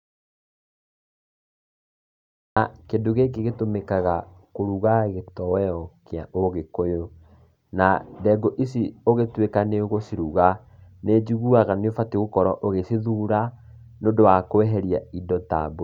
na kĩndũ gĩkĩ gĩtũmĩkaga kũruga gĩtoero kĩa ũgĩkũyũ, na ndengũ ici ũgĩtuĩka nĩ ũgũciruga, nĩ njiguaga nĩ ũbatiĩ gũkorwo ũgĩcithũra nĩ ũndũ wa kweheria indo ta